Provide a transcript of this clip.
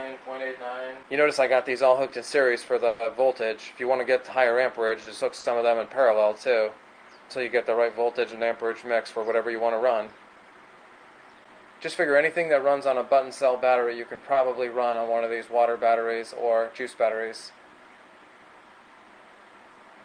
0.89. You notice I got these all hooked in series for the voltage. If you want to get higher amperage, just hook some of them in parallel too until you get the right voltage and amperage mix for whatever you want to run. Just figure anything that runs on a button cell battery you can probably run on one of these water batteries or juice batteries.